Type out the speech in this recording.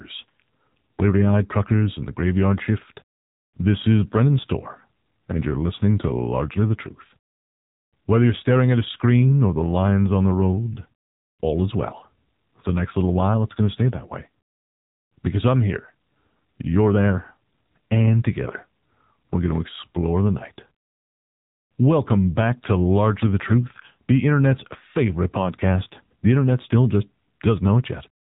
creepers, bleary eyed truckers in the graveyard shift, this is Brennan Storr, and you're listening to Largely the Truth. Whether you're staring at a screen or the lines on the road, all is well. For the next little while, it's going to stay that way. Because I'm here, you're there, and together, we're going to explore the night. Welcome back to Largely the Truth, the internet's favorite podcast. The internet's still just doesn't know it yet.